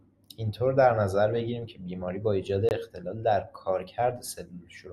اینطور در نظر بگیریم که بیماری با ایجاد اختلال در کارکرد سلول شروع